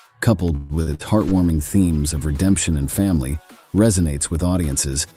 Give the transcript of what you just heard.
coupled with its heartwarming themes of redemption and family, resonates with audiences,